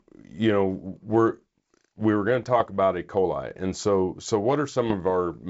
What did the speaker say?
you know, we're we were going to talk about E. coli, and so so what are some of our